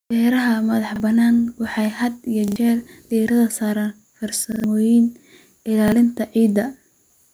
Beeraha madax-bannaan waxay had iyo jeer diiradda saaraan farsamooyinka ilaalinta ciidda.